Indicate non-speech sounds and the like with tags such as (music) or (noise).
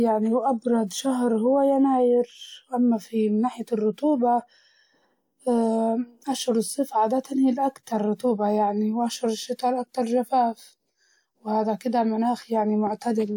يعني وأبرد شهر هو يناير أما في من ناحية الرطوبة (hesitation) أشهر الصيف عادةً هي الأكتر رطوبة يعني وأشهر الشتا الأكتر جفاف، وهدا كدة مناخ يعني معتدل